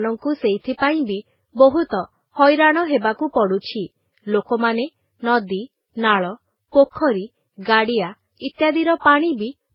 ସେଇଥିପାଇଁ ବି ବହୁତ ହଇରାଣ ହେବାକୁ ପଡ଼ୁଛି । ଲୋକମାନେ ନଦୀ, ନାଳ, ପୋଖରୀ, ଗାଡ଼ିଆ ଇତ୍ୟାଦିର ପାଣି ବି